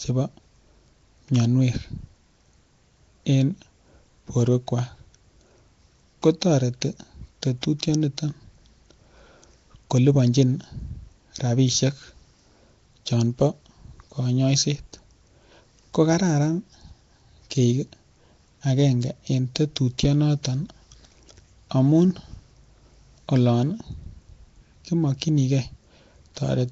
chebo miyonwek en borwekwach kotoreti tetutyonito koliponjin rapishek chon bo kanyoiset ko kararan kii agenge eng' tetutyonoton amun olon kimokchinigei toretet